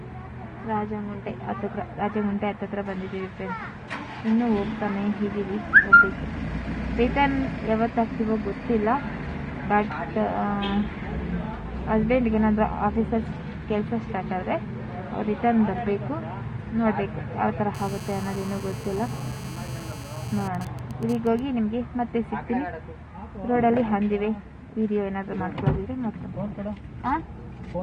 ರಾಜಮುಂಟೆ ಹತ್ತತ್ರ ರಾಜಮುಂಟೆ ಹತ್ತತ್ರ ಬಂದಿದ್ದೀವಿ ಫ್ರೆಂಡ್ಸ್ ಇನ್ನೂ ಹೋಗ್ತಾನೆ ಇದ್ದೀವಿ ಹೋಗ್ಬೇಕು ರಿಟರ್ನ್ ಯಾವತ್ತಾಗ್ತೀವೋ ಗೊತ್ತಿಲ್ಲ ಬಟ್ ಹಸ್ಬೆಂಡ್ಗೆ ಏನಾದರೂ ಆಫೀಸಲ್ಲಿ ಕೆಲಸ ಸ್ಟಾರ್ಟ್ ಆದರೆ ರಿಟರ್ನ್ ಬರಬೇಕು ನೋಡಬೇಕು ಯಾವ ಥರ ಆಗುತ್ತೆ ಇನ್ನೂ ಗೊತ್ತಿಲ್ಲ ನೋಡೋಣ ಇಲ್ಲಿಗೆ ಹೋಗಿ ನಿಮಗೆ ಮತ್ತೆ ಸಿಗ್ತೀನಿ ರೋಡಲ್ಲಿ ಹಂದಿವೆ ವಿಡಿಯೋ ಏನಾದರೂ ಮಾಡ್ಕೊಳ್ಳೋದಿದ್ರೆ ಮತ್ತೆ ಹಾಂ ಫೋನ್